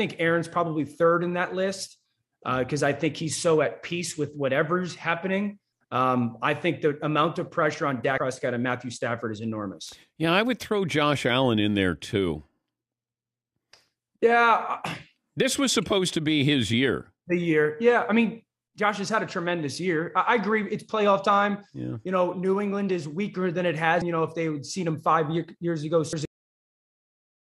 think Aaron's probably third in that list because uh, I think he's so at peace with whatever's happening. Um, I think the amount of pressure on Dak Prescott and Matthew Stafford is enormous. Yeah, I would throw Josh Allen in there too. Yeah, this was supposed to be his year. The year. Yeah. I mean, Josh has had a tremendous year. I, agree. It's playoff time. Yeah. You know, New England is weaker than it has You know, if they would seen him five year, years ago, six years